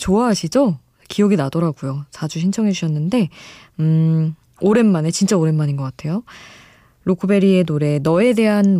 좋아하시죠? 기억이 나더라고요. 자주 신청해 주셨는데 음, 오랜만에 진짜 오랜만인 것 같아요. 로코베리의 노래 너에 대한